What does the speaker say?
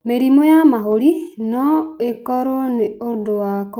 Mĩrimũ ya mahũri no ĩkorwo nĩ ũndũ wa